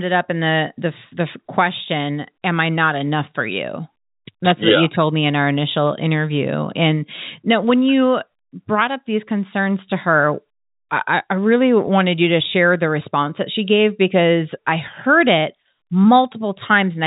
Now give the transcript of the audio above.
it up in the the the question, am I not enough for you? That's what yeah. you told me in our initial interview. And now, when you brought up these concerns to her, I, I, really wanted you to share the response that she gave because I heard it, multiple times. And